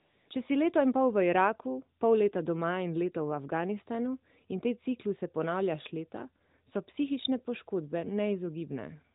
Če si leto in pol v Iraku, pol leta doma in leto v Afganistanu in te cikluse ponavljaš leta, so psihične poškodbe neizogibne.